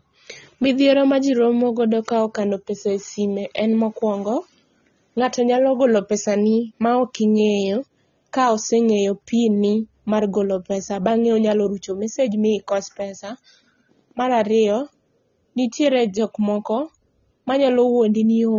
Midhiero maji romo godo kokalo kano pesa e sime en mokuongo ,ngato nyalo golo pesani maok ingeyo ka oseng'eyo pin ni mar golo pesa bange onyalo rucho messege mikos pesa. Mar ariyo nitiere jok moko manyalo wuondi ni